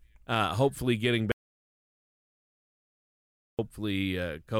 uh, hopefully getting hopefully, uh,